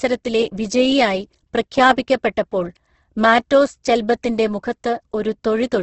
മത്സരത്തിലെ വിജയിയായി പ്രഖ്യാപിക്കപ്പെട്ടപ്പോള്‍ മാറ്റോസ് ചെൽബത്തിന്റെ മുഖത്ത് ഒരു തൊഴി